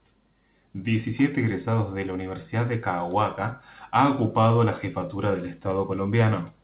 Diecisiete egresados de la Universidad del Cauca han ocupado la jefatura del Estado Colombiano.